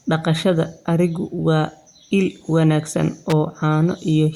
Dhaqashada arigu waa il wanaagsan oo caano iyo